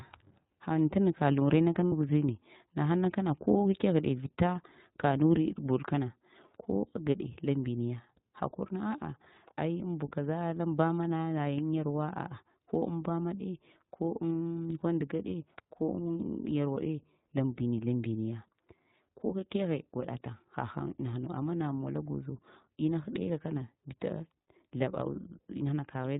han tə nəgh kanuraina kana uzini nahəŋna kana ko kakegh ɗe vita kanuri gol kana ko agaɗe laŋbiniya ha korna a'a ai aŋ bog kaza laŋ bama na nayiŋ aŋ yarwa ah ko aŋ bama ɗe ko aŋ konduga ɗe, ko aŋ yarwa ɗe laŋ mbini-laŋmbiniya ko kakeghe gwaɗa taŋ hanahŋ inanu amma namuŋ la gwozo ina həɗeka kana vita zləɓa ina hana kaghe